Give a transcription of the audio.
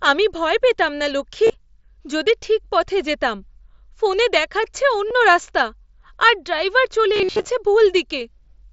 আমি ভয় পেতাম না লক্ষ্মী, যদি ঠিক পথে যেতাম। ফোনে দেখাচ্ছে অন্য রাস্তা আর ড্রাইভার চলে এসেছে ভুল দিকে।